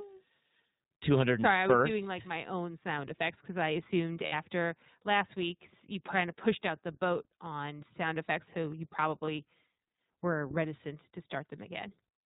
201st. Sorry, I was doing like my own sound effects because I assumed after last week's, you kind of pushed out the boat on sound effects. So you probably were reticent to start them again.